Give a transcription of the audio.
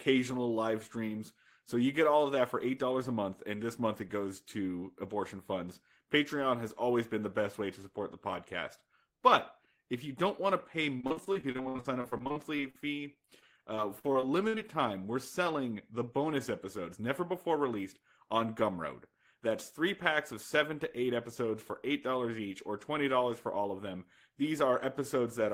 occasional live streams, so you get all of that for $8 a month, and this month it goes to abortion funds. Patreon has always been the best way to support the podcast. But if you don't want to pay monthly, if you don't want to sign up for a monthly fee, uh, for a limited time, we're selling the bonus episodes, never before released, on Gumroad. That's three packs of seven to eight episodes for $8 each or $20 for all of them. These are episodes that